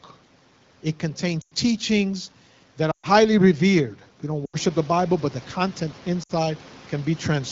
It contains teachings that highly revered. We don't worship the Bible, but the content inside can be